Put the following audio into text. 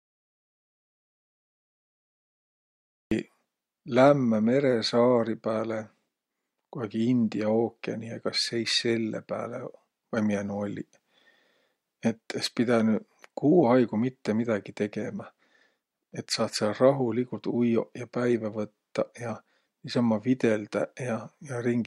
lämmä mere saari pääle, kohegi India ookeanihe, kas Seishelle pääle vai miä nuuq olliq. Et es pidänüq kuu aigu mitte midägi tegemä. Et saat sääl rahuligult ujjoq ja päivä võttaq ja niisama videldäq ja ringi